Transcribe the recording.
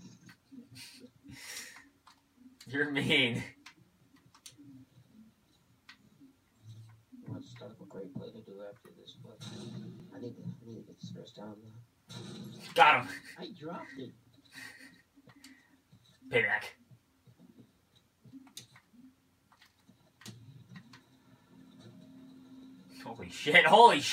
You're mean. i start a great play to do after this, but uh, I need to, I need to get this first down. Got him. I dropped it. Payback. Holy shit, holy